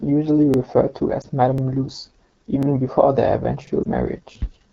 usually referred to as "Madame Luce", even before their eventual marriage.